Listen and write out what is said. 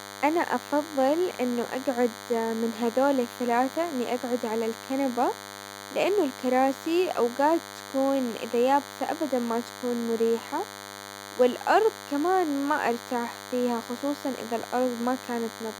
انا افضل انه اقعد من هذول الثلاثة اني اقعد على الكنبة لانه الكراسي اوقات تكون اذا يابسة ابدا ما تكون مريحة، والارض كمان ما ارتاح فيها، خصوصا اذا الارض ما كانت